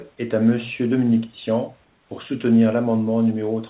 est à Monsieur Dominique Tian, pour soutenir l’amendement numéro